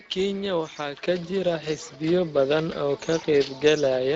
Kenya waxaa ka jira xisbiyo badan oo ka qeyb galaya